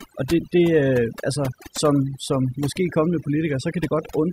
og det, det øh, altså, som, som måske kommende politikere, så kan det godt undre